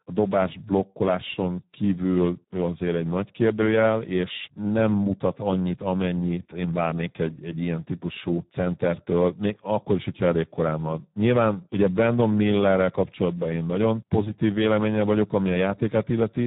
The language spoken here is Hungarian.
a dobás blokkoláson kívül ő azért egy nagy kérdőjel, és nem mutat annyit, amennyit én várnék egy, egy ilyen típusú centertől, még akkor is, hogyha elég korán van. Nyilván ugye Brandon Millerrel kapcsolatban én nagyon pozitív véleménye vagyok, ami a játékát illeti,